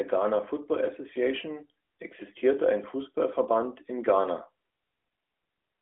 Ghana Football Association existierte ein Fußballverband in Ghana.